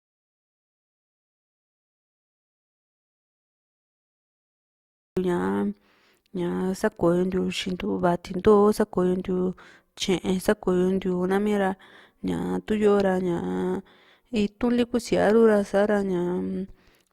ña sakoyontiu xintuva tindoo sakoyontiu tye´e sakoyontiu nami ra ña tuyo ra ñaa itu´n li ku siarura ña